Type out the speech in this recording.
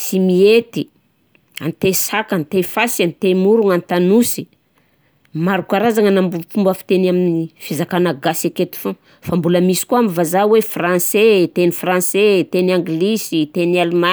Simihety, Antesaka, Antefasy, Antemoro, Antanosy; maro karazagna na mbo- fomba fiteny amin'ny fizakana gasy aketo foana, fa mbôla misy koà amin'ny Vazaha hoe Français, teny Français, teny Anglisy, teny